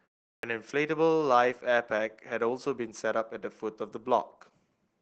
an inflatable life air pack had also been set up at the food of the block